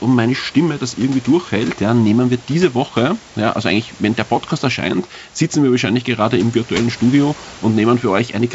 und meine Stimme das irgendwie durchhält, ja, nehmen wir diese Woche, ja, also eigentlich, wenn der Podcast erscheint, sitzen wir wahrscheinlich gerade im virtuellen Studio und nehmen für euch eine